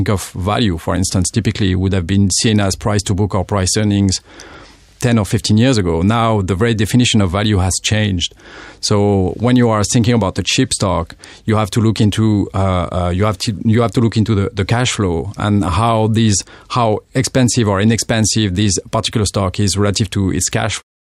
of value, for instance, typically would have been seen as price to book or price earnings 10 or 15 years ago. Now, the very definition of value has changed. So when you are thinking about the chip stock, you have to look into uh, uh, you have to you have to look into the, the cash flow and how these how expensive or inexpensive this particular stock is relative to its cash flow